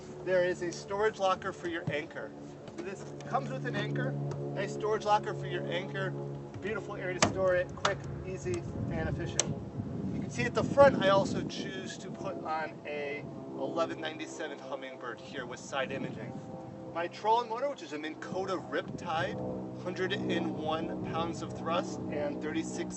there is a storage locker for your anchor. So this comes with an anchor, a storage locker for your anchor, beautiful area to store it, quick, easy, and efficient see at the front, I also choose to put on a 1197 Humminbird here with side imaging. My trolling motor, which is a Minn Kota Riptide, 101 pounds of thrust and 36